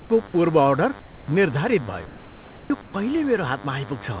पूर्व अर्डर निर्धारित भयो। यो कहिले मेरो हातमा आइपुग्छ